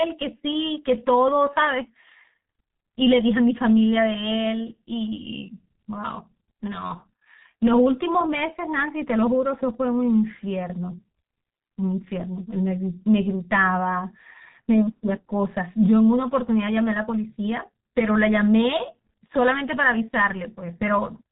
él, que sí, que todo, ¿sabes? Y le dije a mi familia de él y, wow, no. Los últimos meses, Nancy, te lo juro, eso fue un infierno un infierno. Él me, gri- me gritaba, me decía cosas. Yo en una oportunidad llamé a la policía, pero la llamé solamente para avisarle, pues, pero